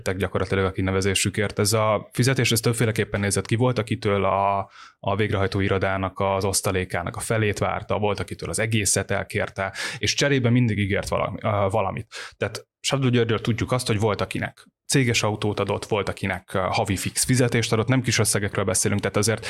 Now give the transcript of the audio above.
gyakorlatilag a kinevezésükért. Ez a fizetés, ez többféleképpen nézett ki. Volt, akitől a, a végrehajtó irodának az osztalékának a felét várta, volt, akitől az egészet elkérte, és cserébe mindig ígért valami, valamit. Tehát Sadló Györgyről tudjuk azt, hogy volt akinek céges autót adott, volt, akinek uh, havi fix fizetést adott, nem kis összegekről beszélünk, tehát azért